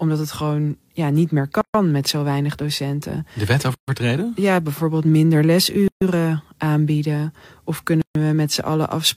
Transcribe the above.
Omdat het gewoon ja, niet meer kan met zo weinig docenten. De wet overtreden? Ja, bijvoorbeeld minder lesuren aanbieden. Of kunnen we met z'n allen